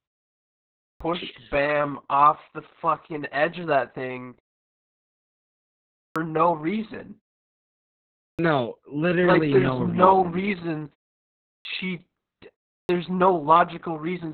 pushed Jeez. Bam off the fucking edge of that thing for no reason. No, literally like, there's no, no reason she there's no logical reasons